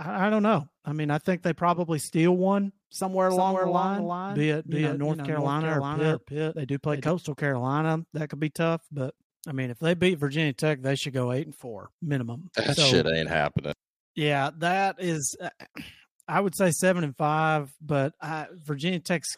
I, don't know. I mean, I think they probably steal one somewhere along the line, be it, you know, North Carolina or Pitt. They do play Coastal Carolina. That could be tough. But I mean, if they beat Virginia Tech, they should go eight and four minimum. That so, shit ain't happening. Yeah, that is. Uh, I would say seven and five, but I, Virginia Tech's